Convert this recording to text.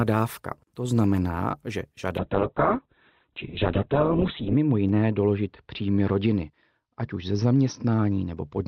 dávka. To znamená, že žadatelka či žadatel musí mimo jiné doložit příjmy rodiny, ať už ze zaměstnání nebo